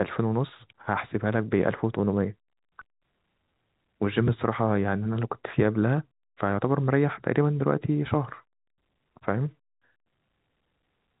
بألفين ونص هحسبها لك بألف وتمنمية والجيم الصراحه يعني انا اللي كنت فيه قبلها فيعتبر مريح تقريبا دلوقتي شهر فاهم